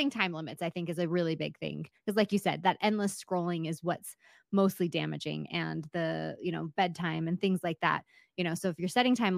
time limits i think is a really big thing because like you said that endless scrolling is what's mostly damaging and the you know bedtime and things like that you know so if you're setting time